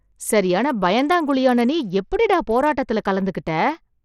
சரியான பயந்தாங்குளியான நீ எப்டிடா போராட்டத்துல கலந்துக்கிட்டே...